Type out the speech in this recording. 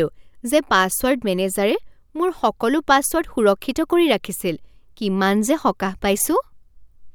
যে পাছৱৰ্ড মেনেজাৰে মোৰ সকলো পাছৱৰ্ড সুৰক্ষিত কৰি ৰাখিছিল। কিমান যে সকাহ পাইছোঁ!